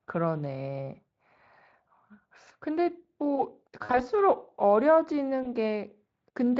그러네. 근데 뭐 갈수록 어려지는 게 근데